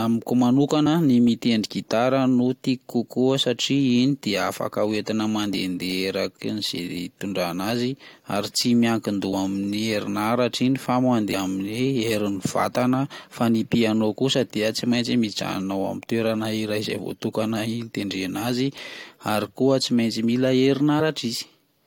manokana ny mitendry gitara no tiako kokoa satria iny dia afaka hoetina mandede eraky ny ze hitondrana azy ary tsy miankin-doha amin'ny herinaratra iny, fa mandeha amin'ny herin'ny vatana, fa ny piano kosa dia tsy maintsy mijanona ao amin'ny toerana iray zay voatokana hitendrena azy ary ko tsy maintsy mila herinaratra izy.